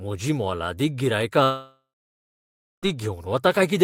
म्हजीं मोलादीक गिरायकां घेवन वता काय कितें